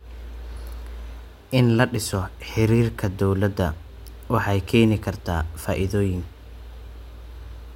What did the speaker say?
In la dhiso xiriirka dowladda waxay keeni kartaa faa'iidooyin.